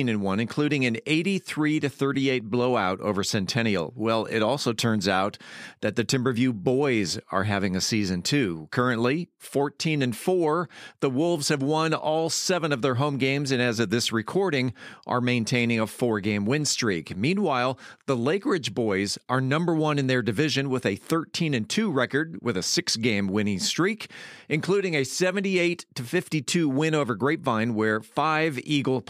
and 1 including an 83 to 38 blowout over Centennial. Well, it also turns out that the Timberview boys are having a season too. Currently 14 and 4, the Wolves have won all 7 of their home games and as of this recording are maintaining a 4-game win streak. Meanwhile, the Lakeridge boys are number 1 in their division with a 13 and 2 record with a 6-game winning streak, including a 78 to 52 win over Grapevine where 5 Eagle